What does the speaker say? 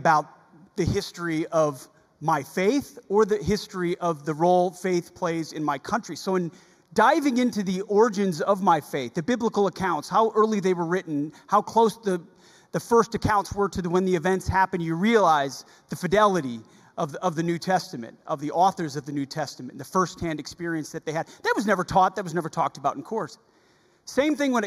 about the history of my faith or the history of the role faith plays in my country. So, in diving into the origins of my faith, the biblical accounts, how early they were written, how close the, the first accounts were to the, when the events happened, you realize the fidelity of the, of the New Testament, of the authors of the New Testament, the firsthand experience that they had. That was never taught, that was never talked about in course. Same thing when it